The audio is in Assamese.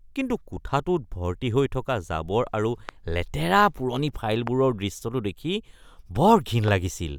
কিন্তু কোঠাটোত ভৰ্তি হৈ থকা জাবৰ আৰু লেতেৰা পুৰণি ফাইলবোৰৰ দৃশ্যটো দেখি বৰ ঘিণ লাগিছিল।